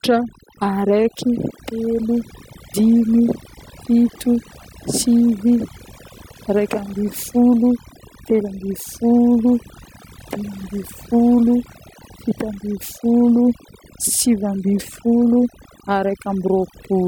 ôtra, araiky, telo, dimy, fito, sivy, reka ambifolo, telo ambifolo, dimy ambifolo, fito ambifolo, sivy ambifolo, areky ambirôpolo